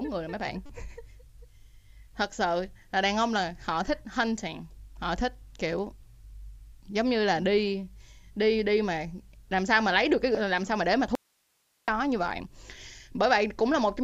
người rồi mấy bạn thật sự là đàn ông là họ thích hunting họ thích kiểu giống như là đi đi đi mà làm sao mà lấy được cái làm sao mà để mà thu đó như vậy bởi vậy cũng là một trong